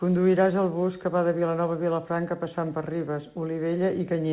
Conduiràs el bus que va de Vilanova a Vilafranca passant per Ribes, Olivella i